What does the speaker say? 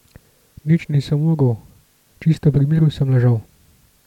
Nič nisem mogel, čisto pri miru sem ležal.